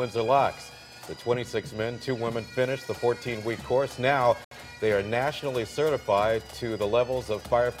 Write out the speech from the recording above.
Windsor Locks. The 26 men, two women finished the 14-week course. Now they are nationally certified to the levels of firefighter